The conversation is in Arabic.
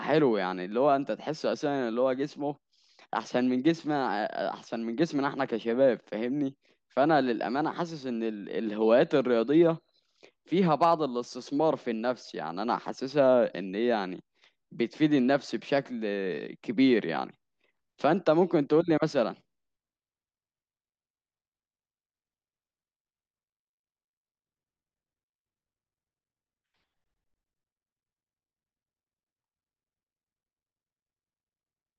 حلو يعني اللي هو انت تحس اساسا اللي هو جسمه احسن من جسمنا احسن من جسمنا احنا كشباب فاهمني فانا للامانة حاسس ان ال... الهوايات الرياضية فيها بعض الاستثمار في النفس يعني انا حاسسها ان هي يعني بتفيد النفس بشكل كبير يعني فانت ممكن تقول لي مثلا